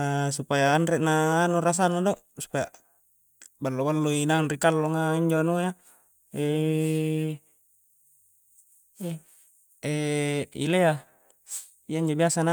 kaa supaya anre na anu rasanna do supaya ballo-ballo i naung ri kallonga injo anua ilea iyanjo biasa na